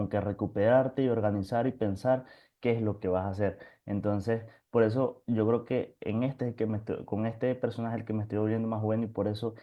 que recuperarte y organizar y pensar qué es lo que vas a hacer. Entonces, por eso yo creo que en este que me estoy- con este personaje el que me estoy volviendo más bueno y por eso